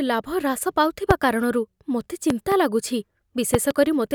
ଲାଭ ହ୍ରାସ ପାଉଥିବା କାରଣରୁ ମୋତେ ଚିନ୍ତା ଲାଗୁଛି, ବିଶେଷ କରି ମୋତେ